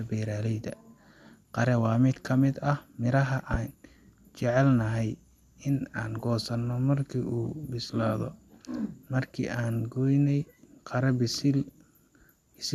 beeraleyda. Qare waa mid ka mid ah miraha aan jecelnayn in aan goosanno markii uu bislaado. Markii aan gooynay qare bisilkaygii